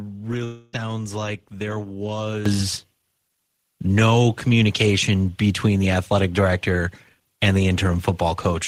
really sounds like there was no communication between the athletic director and the interim football coach